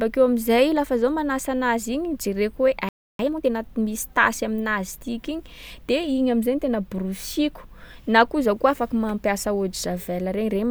bakeo am’zay lafa zaho manasa anazy igny, jereko hoe aia moa ny tena misy tasy aminazy tiky igny? De iny am’zay tena borosiako. Na koa zaho koa afaky mampiasa eau de javel regny, regny